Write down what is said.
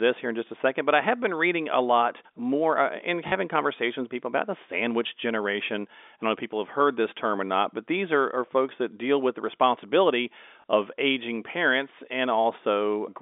this here in just a second. But I have been reading a lot more uh, and having conversations with people about the sandwich generation. I don't know if people have heard this term or not, but these are, are folks that deal with the responsibility of aging parents and also